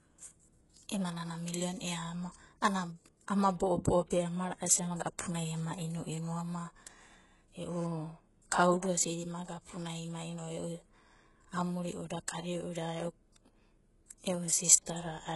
ema nana milion ea a'ana ama bo'obo'o be ama ra'asi amagana apunai ama inuinu ama e'u kauda osidi imaga aounai ima inuinu. Amuri'uda kadi'uda a'a e'u sista da